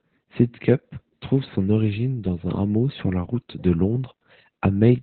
Sidcup trouve son origine dans un hameau sur la route de Londres à